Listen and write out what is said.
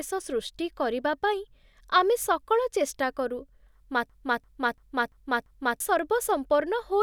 ସୃଷ୍ଟି କରିବା ପାଇଁ ଆମେ ସକଳ ଚେଷ୍ଟା କରୁ, ମାତ୍ର ସର୍ବସମ୍ପନ୍ନ